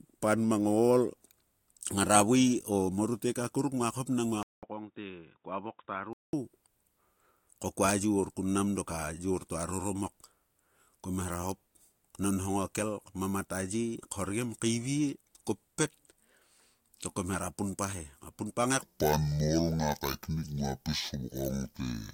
kpan mang o ool ngara vaei o-morutek akuruk nguak hop nang nguak vokong te-kua vok ta roro. ko kud yor kun mnam dok. A yor to a roromak. Kom hera hop knonghong o kel. kmama a ye. khorgem. kaivie koppet to kom hera punpa he. Nguak punpa ngae kpan mo ool nga kaeknik. ngua pis kvokong te